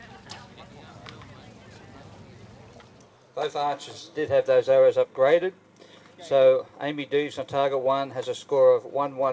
Both archers did have those arrows upgraded. So Aimee Deaves target 1 has a score of 111